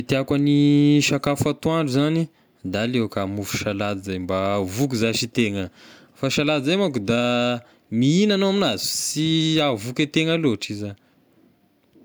tiako hany sakafo atoandro zagny da aleoko a mofo salady zay mba voky zashy e tegna, fa salady zay manko da mihigna agnao amnazy fa sy ahavoky a tegna loatra io zagny.